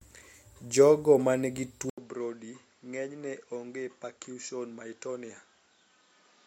Jogo manigi tuo Brody ng'enyne onge percussion myotonia